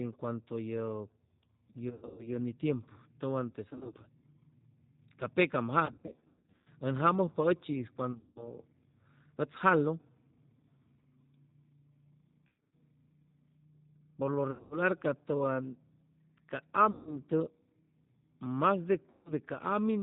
en cuanto a yʉ ye ni tiempu tʉwan tesa nʉmpa ca pecam jate ʉn jamʉjpa ʉchi'is cuandʉ ʉtz jalʉŋ por lo regular ca tʉwan ca amintʉg masde mas de de ca amintʉg